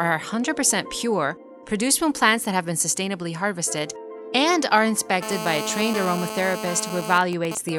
are 100% pure, produced from plants that have been sustainably harvested, and are inspected by a trained aromatherapist who evaluates the